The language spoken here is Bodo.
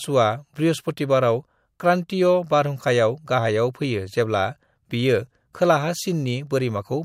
चान्चुआ बृहसपुतिबाराव क्रान्तिय बारहुंखायाव गाहायाव फैयो जेब्ला बेयो खोलाहा चिननि बोरिमाखौ